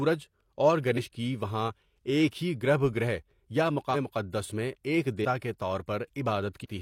سورج اور گنیش کی وہاں ایک ہی گربھ گرہ یا مقام مقدّس میں ایک دیوتا کے طور پر عبادت جاتی